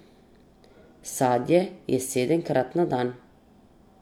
Sadje je sedemkrat na dan.